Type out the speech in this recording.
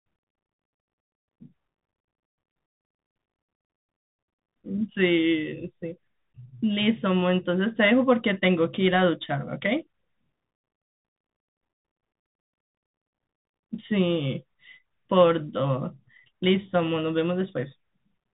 Sí, sí. Listo, Mo, entonces te dejo porque tengo que ir a ducharme, ¿ok? Sí, por dos. Listo, Mo, nos vemos después.